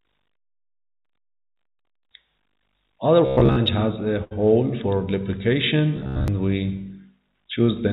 other flange has a hole for lubrication and we choose the